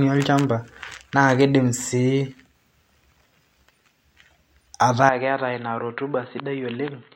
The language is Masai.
olchamba naa kidim sii ataa keeta ina rotuba sidai oleng.